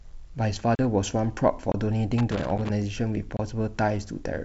but his father was one pro for donating to an organisation with possible ties to